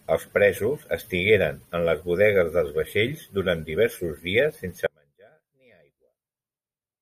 Els presos estigueren en les bodegues dels vaixells durant diversos dies sense